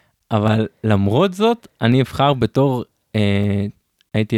אבל למרות זאת, אני אבחר בתור, אה, הייתי,